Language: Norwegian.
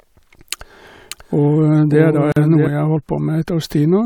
Og det er da noe jeg har holdt på med et års tid nå.